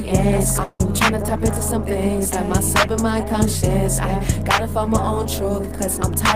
I'm trying to tap into some things like myself and my conscience. I gotta find my own truth, cause I'm tired